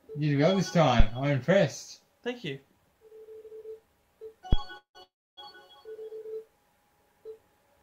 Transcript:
You did well this time. I'm impressed. Thank you.